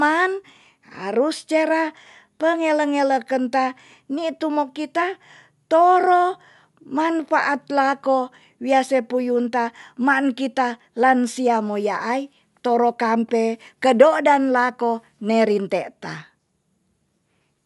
man harus cera pengele ngeleken ta nitu mo kita toro manfaat lako wia se puyun ta maan kita lansia mo yaai toro kampe kedodan lako ne rinte ta